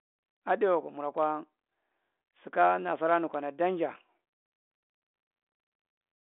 adu’tdai woka mura’kwa su ka nasara nu kana danja